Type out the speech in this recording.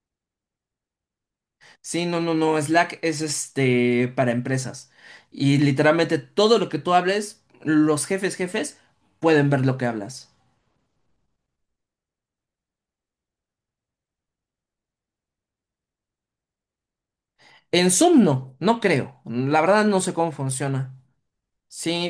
Sí, no, no, no, Slack es este para empresas. Y literalmente todo lo que tú hables, los jefes, jefes, pueden ver lo que hablas. En Zoom no, no creo. La verdad no sé cómo funciona. Sí,